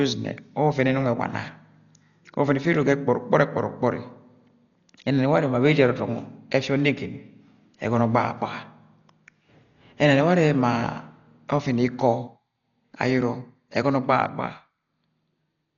uzṫnẹ ọvẹn ẹnọng ẹwana ọvẹn efe ere ga ekpọri–ukpori, ekpọri–ukpọri ẹna ni warẹ ma beji erọrọngọ ẹfi onegen ọgọnọ gbaga–gbaga ẹna ni ware ma ọvẹn ikọ ayọrọ ẹgọnọ gbaga–gbaga,